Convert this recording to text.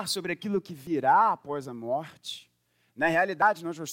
sobre aquilo que virá após a morte na realidade, nós